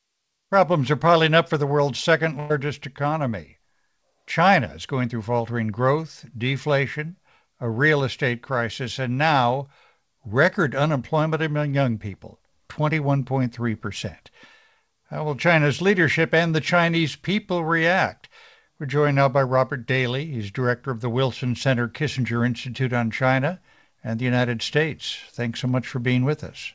Problems are piling up for the world's second largest economy. China is going through faltering growth, deflation, a real estate crisis, and now record unemployment among young people 21.3%. How will China's leadership and the Chinese people react? We're joined now by Robert Daly. He's director of the Wilson Center Kissinger Institute on China and the United States. Thanks so much for being with us.